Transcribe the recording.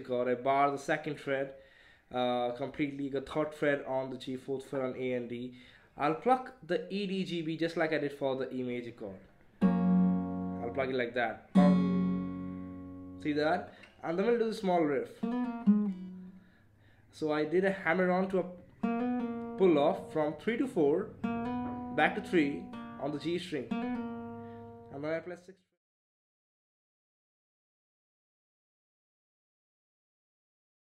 chord. I bar the second fret uh, completely, the third fret on the G, fourth fret on A and D. I'll pluck the E, D, G, B just like I did for the E major chord. I'll pluck it like that. See that? And then we'll do the small riff. So I did a hammer on to a pull off from 3 to 4 back to 3 on the G string and then I play 6th fret and 4th fret on the D so we got